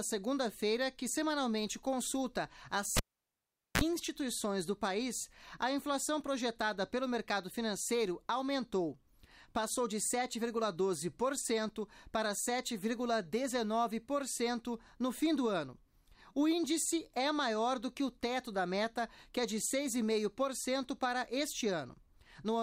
segunda-feira, que semanalmente consulta as 100 instituições do país, a inflação projetada pelo mercado financeiro aumentou passou de 7,12% para 7,19% no fim do ano. O índice é maior do que o teto da meta, que é de 6,5% para este ano. No